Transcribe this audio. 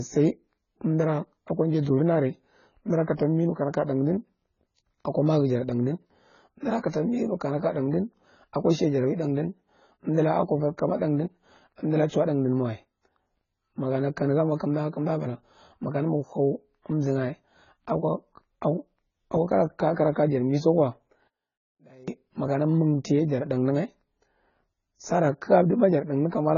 sai undira akojayɗurin are umdira ka tanbi nukanaka thandin komagu jata thadin umdura katambi nukana jata thand uko sheya jata uwi thandin undilaka ako kama thandim umdilaka chawua thar wai kaneganma kamda bara mal a iyag hau nmzugah ako hau nmzugoh ako kko kure kagadi misoko ɗaye makama magutiye jata thandiye sara kagadi jata than u kaja moa